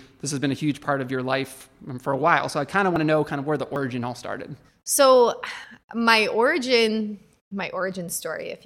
this has been a huge part of your life um, for a while. So, I kind of want to know kind of where the origin all started. So, my origin, my origin story, if